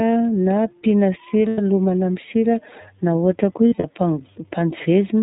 a, na ampiana sira, lomana amin'ny sira na ohatra koa izy ampandi- ampadivezina.